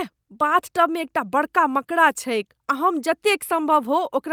बाथटबमे एकटा बड़का मकड़ा छैक आ हम जतेक सम्भव हो